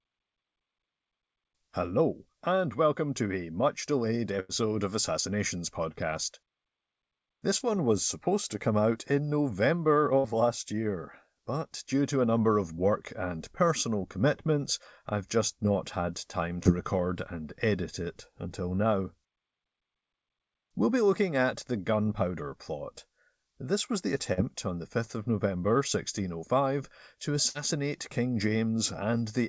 Hello, and welcome to a much delayed episode of Assassinations Podcast. This one was supposed to come out in November of last year, but due to a number of work and personal commitments, I've just not had time to record and edit it until now. We'll be looking at the gunpowder plot. This was the attempt on the 5th of November 1605 to assassinate King James and the